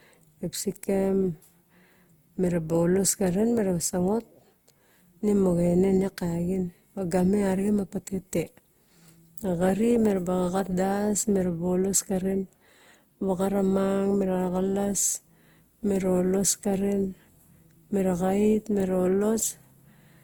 kesikam, miraba dos karen nie rava sangot ne moxenen lak xan ka game arixen ma petete. A xarip me raba xaxat dos me raba olos kanene, vaxat a mang mine xaxalas mindos karen, mine, xait, mino las